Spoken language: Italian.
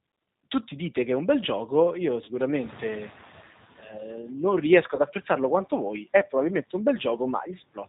tutti dite che è un bel gioco, io sicuramente eh, non riesco ad apprezzarlo quanto voi, è probabilmente un bel gioco, ma gli splot